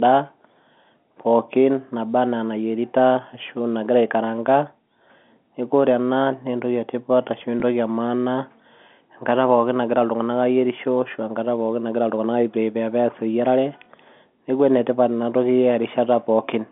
naa enaa enagira aikaranga neeku enetipat ena bayee enkata pookin